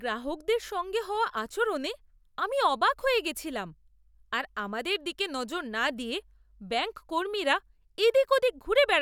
গ্রাহকদের সঙ্গে হওয়া আচরণে আমি অবাক হয়ে গেছিলাম আর আমাদের দিকে নজর না দিয়ে ব্যাঙ্ক কর্মীরা এদিক ওদিক ঘুরে